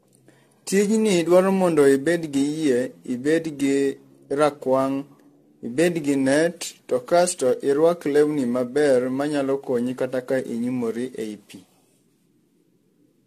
Tijni dwaro mondo ibed gi yie ibed gi rakwang', ibed gi net to kasto, irwak lewni maber manyalo konyi kata ka inyumori ei pii.